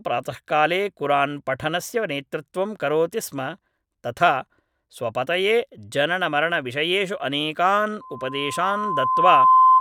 प्रातःकाले कुरान्पठनस्य नेतृत्वं करोति स्म तथा स्वपतये जननमरणविषयेषु अनेकान् उपदेशान् दत्त्वा